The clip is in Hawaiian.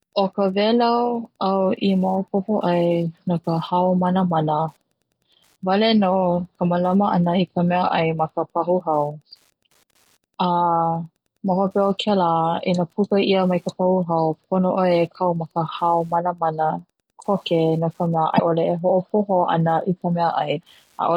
O ka welau au i maopopo ai no ka hao manamana wale no ka malāma ana ka meaʻai ma ka pahu hau a ma hope o kela i na puka ʻia mai ka pahu hau pono ʻoe e kau ma ka hao manamana koke no ka mea aiʻole e hoʻopohō ana ka meaʻai ʻaʻole